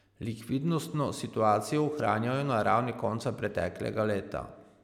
Likvidnostno situacijo ohranjajo na ravni konca preteklega leta.